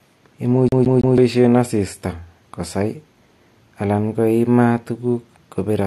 Imuche iboishen asista kosaii alan ko imaa tuguk kobir